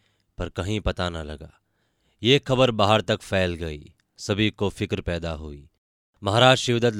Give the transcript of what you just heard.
पर कहीं पता न लगा ये खबर बाहर तक फैल गई सभी को फिक्र पैदा हुई महाराज शिवदत्त